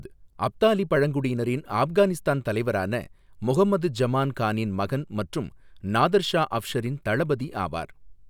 அப்தாலி பழங்குடியினரின் ஆஃப்கானிஸ்தான் தலைவரான முஹம்மது ஜமான் கானின் மகன் மற்றும் நாதர் ஷா அஃப்ஷரின் தளபதி ஆவார்.